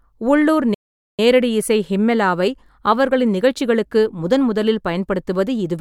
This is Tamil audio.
உள்ளூர் நேரடி இசை ஹிம்மெலாவை அவர்களின் நிகழ்ச்சிகளுக்கு முதன்முதலில் பயன்படுத்துவது இதுவே.